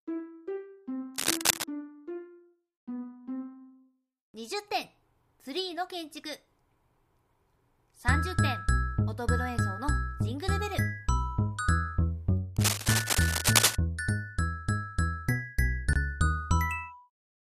20点。3の建築30点音風呂演奏のジングルベル